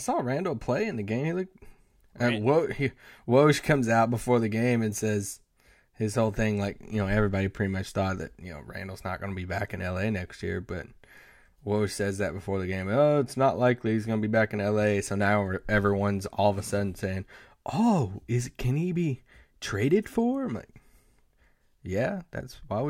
saw Randle play in the game. He looked. And Wo- he, Woj comes out before the game and says his whole thing, like you know, everybody pretty much thought that you know Randle's not going to be back in LA next year, but Woj says that before the game. Oh, it's not likely he's going to be back in LA. So now everyone's all of a sudden saying, "Oh, is can he be traded for?" I'm like, yeah, that's why we've